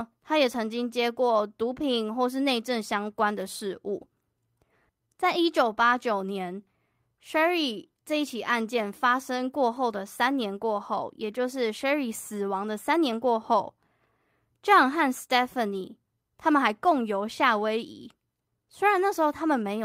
他也曾经接过毒品或是内政相关的事物。在一九八九年，Sherry 这一起案件发生过后的三年过后，也就是 Sherry 死亡的三年过后，John 和 Stephanie 他们还共游夏威夷。虽然那时候他们没